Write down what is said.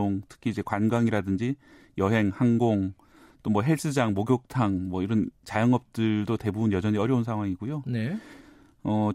특히 이제 관광이라든지 여행, 항공 또 뭐 헬스장, 목욕탕 뭐 이런 자영업들도 대부분 여전히 어려운 상황이고요. 네. 어,